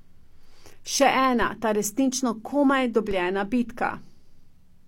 Še ena, ta resnično komaj dobljena bitka.